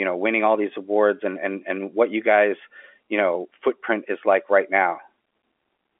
know winning all these awards and and and what you guys you know footprint is like right now.